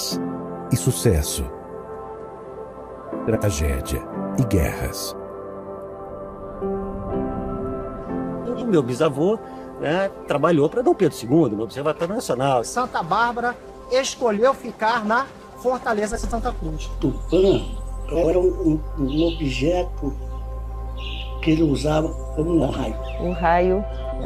e sucesso, tragédia e guerras. E o meu bisavô né, trabalhou para Dom Pedro II, no Observatório Nacional. Santa Bárbara escolheu ficar na Fortaleza de Santa Cruz. Tutã era um, um objeto que ele usava como um raio. Um raio